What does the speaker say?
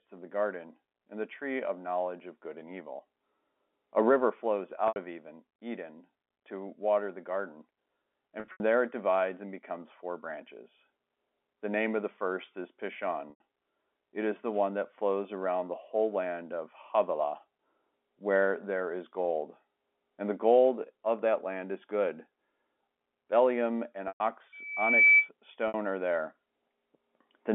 of the garden, and the tree of knowledge of good and evil. A river flows out of even Eden to water the garden, and from there it divides and becomes four branches. The name of the first is Pishon. It is the one that flows around the whole land of Havilah, where there is gold. And the gold of that land is good. Bdellium and ox- onyx stone are there. The